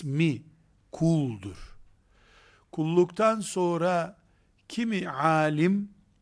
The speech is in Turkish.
ismi kuldur. Kulluktan sonra kimi alim,